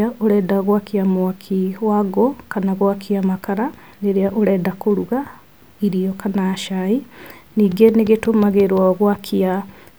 ũrenda gwakia mwaki wa ngũ, kana gwakia makara, rĩrĩa ũrenda kũruga irio kana cai. Ningĩ nĩgĩtũmagĩrwo gwakia